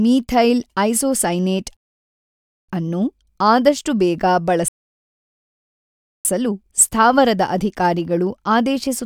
Methyl isocyanate ಅನ್ನು ಆದಷ್ಟು ಬೇಗ ಬಳಸಲು ಸ್ಥಾವರದ ಅಧಿಕಾರಿಗಳು ಆದೇಶಿಸುತ್ತಾರೆ.